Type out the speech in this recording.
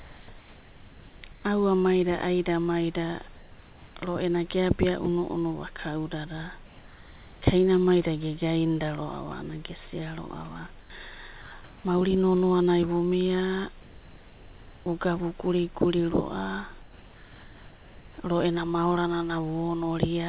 Auamaida, aidamaida, roe'na geabia unu'unuva kaudada, kainamaida ge gainida roava a'anana gesia roava, mauri nonoanai vu mia, vu ga vu guri guri roa, roe na maoronana onoria